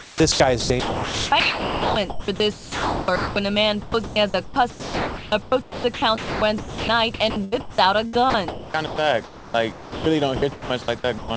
This guy is dangerous frightening moments for this store clerk when a man posing as a customer approaches the counter Wednesday night and whips out a gun. It's kind of sad. Like, you really don't hear too much like that going